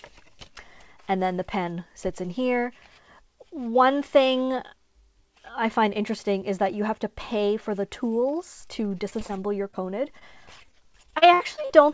And then the pen sits in here. One thing I find interesting is that you have to pay for the tools to disassemble your Conid. I actually don't